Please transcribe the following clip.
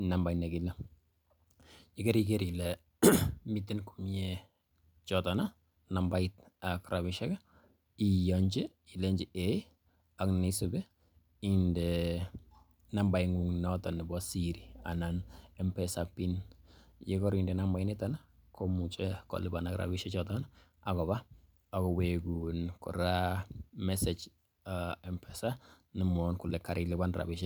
nekile. Ye keriker kole miten komie choton, nambait ak rabishek iyonji ilenchi eiy ak ne isubi inde nambaing'ung noton nebo siri anan M-Pesa PIN ye koinde nambainito, komuche kolipanak rabishek choton ak koba ak kowegun kora message M-Pesa nemwoun kole karilipan rabishek